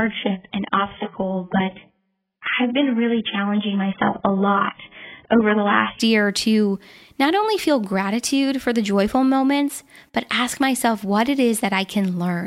hardship and obstacle, but I've been really challenging myself a lot over the last year to not only feel gratitude for the joyful moments, but ask myself what it is that I can learn